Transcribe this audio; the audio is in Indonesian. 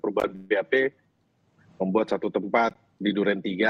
perubahan BAP membuat satu tempat di Duren